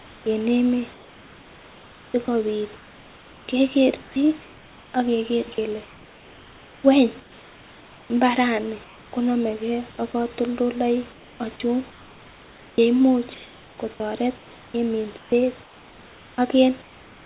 en emet sikopit kekerchin akeger kele want imbarani konomegee ak kotoldoloik ochon cheimuch kotoret en minset ak en